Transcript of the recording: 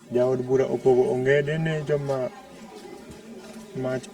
Jaod bura opogo ongede ne joma mach